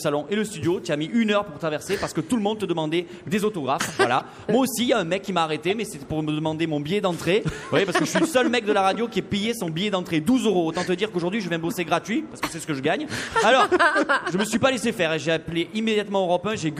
salon et le studio, a mis une heure pour traverser parce que tout le monde te demandait des autographes. Voilà. Moi aussi, il y a un mec qui m'a arrêté, mais c'était pour me demander mon billet d'entrée. Oui, parce que je suis le seul mec de la radio qui ait payé son billet d'entrée 12 euros. Autant te dire qu'aujourd'hui, je viens bosser gratuit parce que c'est ce que je gagne. Alors, je me suis pas laissé faire. J'ai appelé immédiatement Europe 1, j'ai